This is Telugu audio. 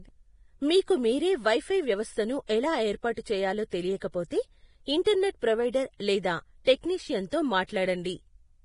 మీకు మీరే వైఫై వ్యవస్థను ఎలా ఏర్పాటు చేయాలో తెలియకపోతే ఇంటర్నెట్ ప్రొవైడర్ లేదా టెక్నీషియన్తో మాట్లాడండి.